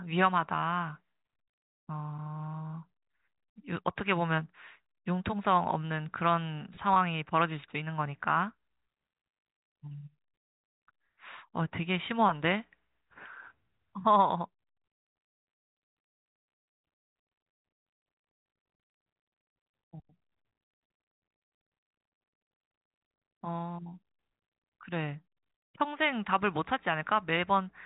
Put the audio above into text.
위험하다. 어, 유- 어떻게 보면 융통성 없는 그런 상황이 벌어질 수도 있는 거니까. 음. 어, 되게 심오한데? 어, 어, 그래. 평생 답을 못 찾지 않을까? 매번